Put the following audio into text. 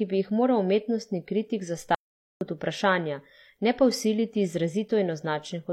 ki bi jih moral umetnostni kritik zastaviti kot vprašanja, ne pa vsiliti izrazito enoznačnih